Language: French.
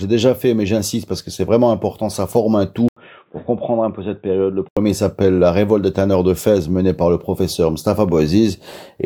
l'ai déjà fait, mais j'insiste parce que c'est vraiment important. Ça forme un tout pour comprendre un peu cette période. Le premier s'appelle La révolte des tanneurs de Fès, menée par le professeur Mustafa Bouaziz. Et